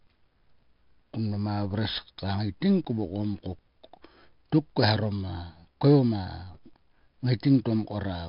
Kun mnam a vres ka ngaiting ko vokom ko. Dok ko eharom a kuoma ngaiting to mkor a.